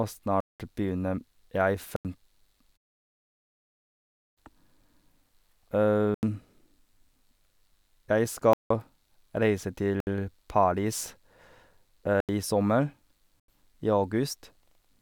snart begynner m jeg fem Jeg skal reise til Paris i sommer, i august,